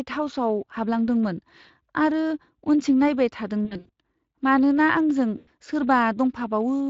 हाउसाव हाबलांदोंमोन, आरो उनथिं नायबाय थादोंमोन, मानोना आंजों सोरबा दंफाबावो